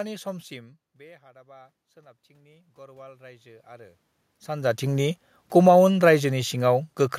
समसिम बे हादाबा सोनाबथिंनि गढ़वाल रायजो आरो सानजाथिंनि कुमाऊन रायजोनि सिङाव गोख्रों